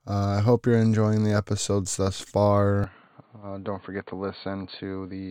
Uh, I hope you're enjoying the episodes thus far. Uh, don't forget to listen to the